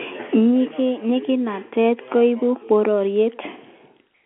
Nyikanatet koipu porotet